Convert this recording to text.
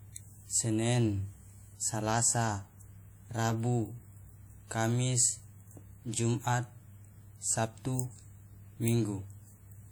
Senen salasa rabu kamis jumat sabtu minggu.